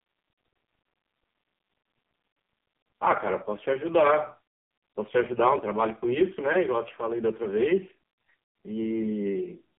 Ah, cara, posso te ajudar. Posso te ajudar, um trabalho com isso, né? Igual eu te falei da outra vez. E...